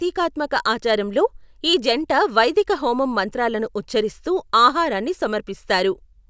ప్రతీకాత్మక ఆచారంలో, ఈ జంట వైదిక హోమం మంత్రాలను ఉఛ్చరిస్తూ ఆహారాన్ని సమర్పిస్తారు.